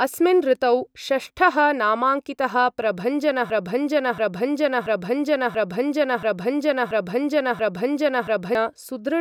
अस्मिन् ऋतौ षष्ठः नामाङ्कितः प्रभञ्जनः,